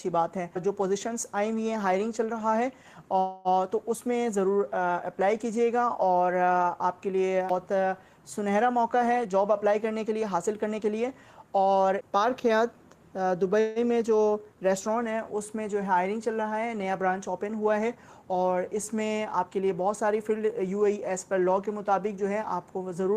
बात है जो पोजीशंस आई हुई हैं हायरिंग चल रहा है और तो उसमें ज़रूर अप्लाई कीजिएगा और आपके लिए बहुत सुनहरा मौका है जॉब अप्लाई करने के लिए हासिल करने के लिए और पार्क हयात दुबई में जो रेस्टोरेंट है उसमें जो है हायरिंग चल रहा है नया ब्रांच ओपन हुआ है और इसमें आपके लिए बहुत सारी फील्ड यू आई एस पर लॉ के मुताबिक जो है आपको ज़रूर